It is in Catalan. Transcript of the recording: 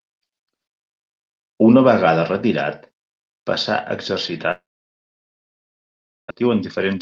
Una vegada retirat passà a exercir esportiu en diferents